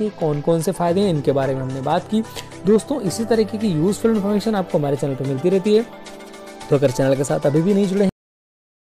के कौन कौन से फ़ायदे हैं इनके बारे में हमने बात की दोस्तों इसी तरीके की यूज़फुल इन्फॉर्मेशन आपको हमारे चैनल पर मिलती रहती है तो अगर चैनल के साथ अभी भी नहीं जुड़े